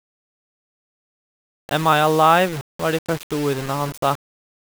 "Am I alive?" var de første ordene han sa.